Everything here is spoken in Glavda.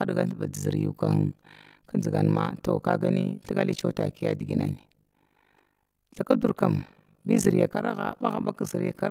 kadgant badzir yuwa kin kizigan thgali takiya digini, thakadur kam mathg